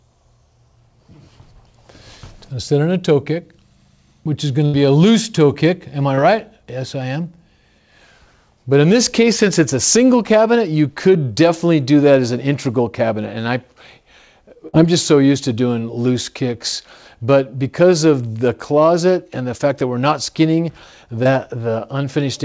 It's going to sit on a toe kick, which is going to be a loose toe kick. Am I right? Yes, I am. But in this case, since it's a single cabinet, you could definitely do that as an integral cabinet. And I, I'm just so used to doing loose kicks, but because of the closet and the fact that we're not skinning that the unfinished